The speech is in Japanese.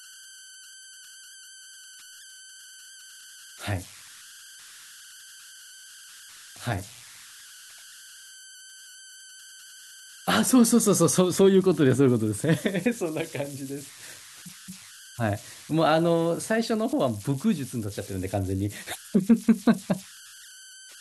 はい。はい。あ、そうそうそうそう、そうそういうことです、そういうことです。そんな感じです。はい。もう、あの、最初の方は武空術になっちゃってるんで、完全に。